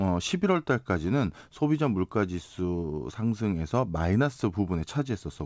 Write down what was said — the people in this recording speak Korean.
어 11월 달까지는 소비자 물가 지수 상승에서 마이너스 부분에 차지했었었고요.